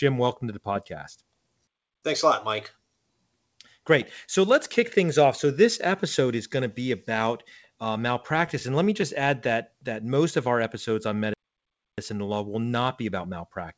Jim, welcome to the podcast. Thanks a lot, Mike. Great. So let's kick things off. So this episode is going to be about uh, malpractice, and let me just add that that most of our episodes on medicine and law will not be about malpractice,